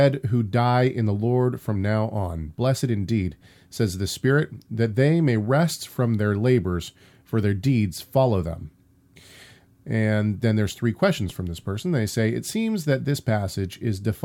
dead who die in the Lord from now on. Blessed indeed, says the Spirit, that they may rest from their labors, for their deeds follow them. And then there's three questions from this person. They say, It seems that this passage is